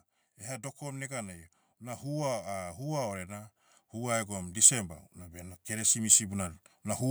eha dokom neganai, una hua, hua orena, hua egom december, una bena keresimisi buna, una hua